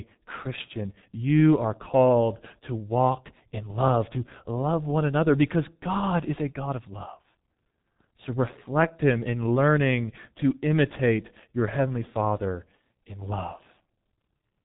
Christian, you are called to walk in love, to love one another, because God is a God of love. So reflect Him in learning to imitate your Heavenly Father in love.